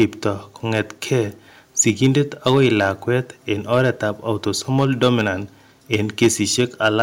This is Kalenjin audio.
keipto kong'etke sigindet akoi lakwet eng' oretab autosomal dominant eng' kesishek alak.